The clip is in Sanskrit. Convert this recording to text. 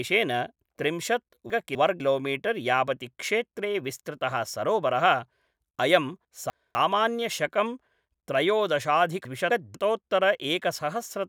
आदेशेन त्रिंशत् वर्ग किलोमीटर् यावति क्षेत्रे विस्तृतः सरोवरः अयं सामान्य शकं त्रयोदशाधिकद्विशतोत्तर एकसहस्रतमे